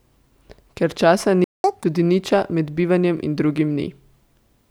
Ker časa ni, tudi Niča med enim bivanjem in drugim ni.